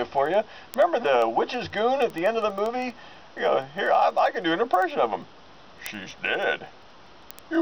for you. Remember the witch's goon at the end of the movie? You know, here, I, I can do an impression of him. She's dead. You